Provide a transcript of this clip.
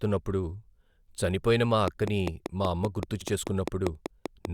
జరుగుతున్నప్పుడు చనిపోయిన మా అక్కని మా అమ్మ గుర్తుచేసుకున్నపుడు,